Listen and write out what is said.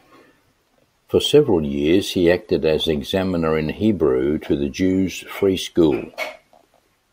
For several years, he acted as examiner in Hebrew to the Jews' Free School.